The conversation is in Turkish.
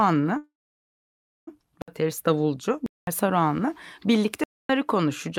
Saruhanlı baterist davulcu Saruhan'la birlikte bunları konuşacağız.